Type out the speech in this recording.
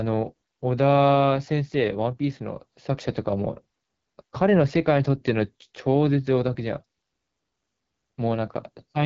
の、小田先生、ワンピースの作者とかも、彼の世界にとっての超絶オタクじゃん。もうなんか、才